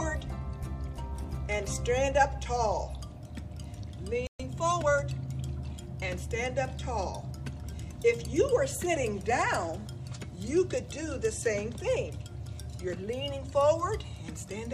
and stand up tall. Lean forward and stand up tall. If you were sitting down, you could do the same thing. You're leaning forward and stand